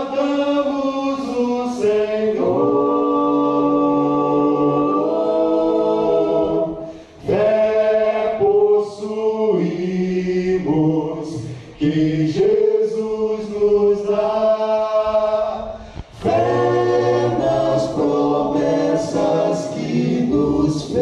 aguardamos o Senhor. Fé possuímos que Jesus nos dá.